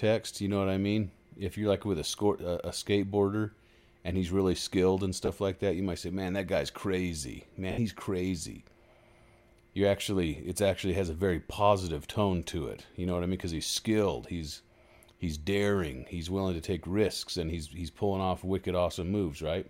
context, you know what I mean? If you're like with a, scor- a, a skateboarder and he's really skilled and stuff like that, you might say, "Man, that guy's crazy. Man, he's crazy." You actually, it's actually has a very positive tone to it. You know what I mean? Because he's skilled. He's he's daring. He's willing to take risks, and he's he's pulling off wicked awesome moves, right?